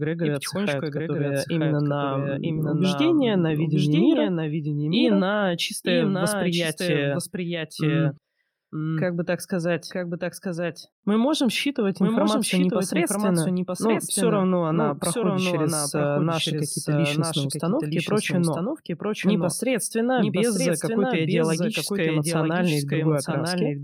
и потихонечку эгрегоры отсыхают, которые именно на убеждение, на видение мира и на чистое восприятие, как бы так сказать, мы можем считывать информацию непосредственно, но все равно она проходит через э, наши какие-то личностные установки и прочее, но непосредственно, без какой-то идеологической, эмоциональной или